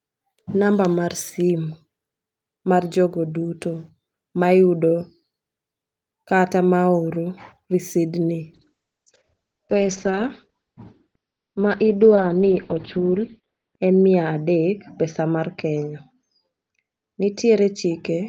namba mar simu mar jogo duto ma yudo kata ma oro risidni . Pesa ma idwani ochul en mia adek pesa mar kenya . Nitiere chike